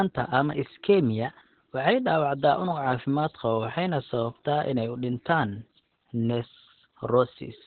la'aanta (ischemia) waxay dhaawacdaa unug caafimaad qaba waxayna sababtaa inay u dhintaan (necrosis).